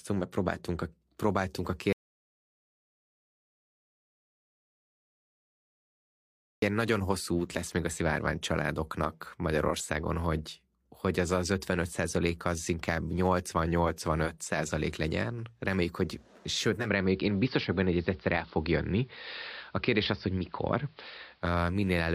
mert próbáltunk a, próbáltunk a kér, ilyen nagyon hosszú út lesz még a szivárvány családoknak Magyarországon, hogy, hogy ez az 55% százalék az inkább 80-85% százalék legyen. Reméljük, hogy, sőt nem reméljük, én biztos vagyok benne, hogy ez egyszer el fog jönni. A kérdés az, hogy mikor. Minél